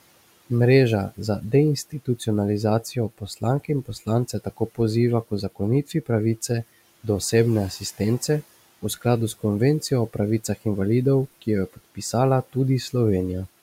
Mreža za deinstitucionalizacijo poslanke in poslance tako poziva k uzakonitvi pravice do osebne asistence v skladu s konvencijo o pravicah invalidov, ki jo je podpisala tudi Slovenija.